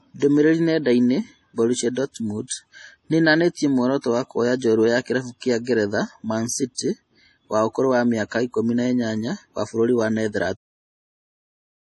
Ndũmĩrĩri nenda-inĩ ( Borrusia Dortmund)nĩnanĩtie mũoroto wa kũoya njorua ya kĩrabu kĩa ngeretha Manchester City wa ũkũrũ wa mĩaka ikũmi na inyanya, wa bũrũri wa Netherlands Jayden Braaf